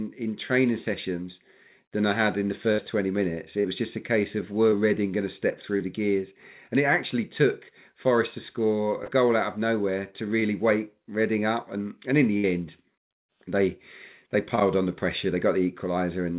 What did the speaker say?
in training sessions than I had in the first 20 minutes. It was just a case of were Reading going to step through the gears? And it actually took Forest to score a goal out of nowhere to really wake Reading up. And, and in the end, they they piled on the pressure. They got the equaliser, and,